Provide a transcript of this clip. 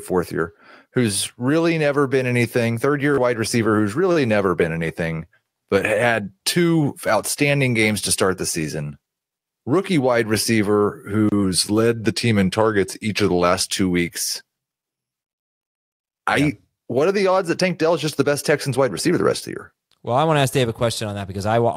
fourth year? Who's really never been anything, third year wide receiver who's really never been anything, but had two outstanding games to start the season. Rookie wide receiver who's led the team in targets each of the last two weeks. I what are the odds that Tank Dell is just the best Texans wide receiver the rest of the year? Well, I want to ask Dave a question on that because I